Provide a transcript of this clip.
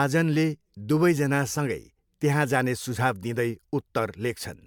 साजनले दुवैजना सँगै त्यहाँ जाने सुझाउ दिँदै उत्तर लेख्छन्।